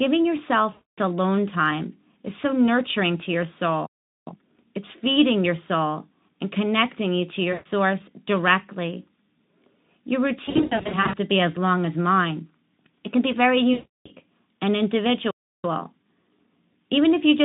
Giving yourself alone time is so nurturing to your soul. It's feeding your soul and connecting you to your source directly. Your routine doesn't have to be as long as mine. It can be very unique an individual. Even if you